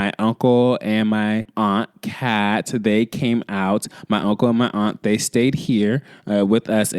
uncle and my aunt Kat, they came out. My uncle and my aunt, they stayed here uh, with us